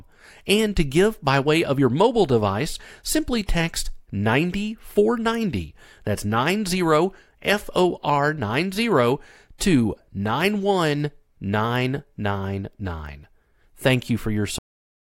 And to give by way of your mobile device, simply text 9490. That's 90 FOR 90 to 91999. Thank you for your